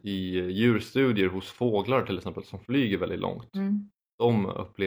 i djurstudier hos fåglar till exempel som flyger väldigt långt. Mm. De upplever